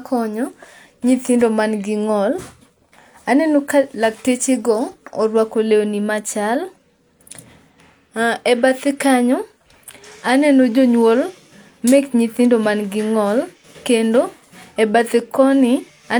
makonyo nyithindo manigi ng'ol. Aneno ka laktechego orwako lewni machal,e bathe kanyo, aneno jonyuol mek nyithindo manigi ng'o, kendo e bathe koni